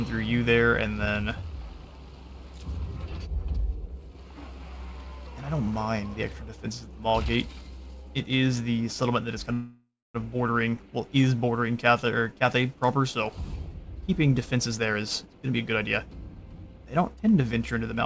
through you there, and then... And I don't mind the extra defenses of the mall gate it is the settlement that is kind of bordering, well, is bordering Cathay, or Cathay proper, so keeping defenses there is going to be a good idea. They don't tend to venture into the